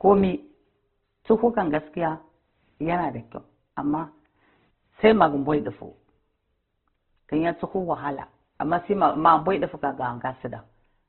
komi tsuhukam gaskiya yanada kyau amma sai maku boi dufu duniya tsuhu wahala, amma boidufu kaka sida